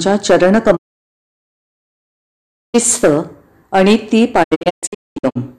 चरणकमलांना शिस्त आणि ती पाळण्याचे नियम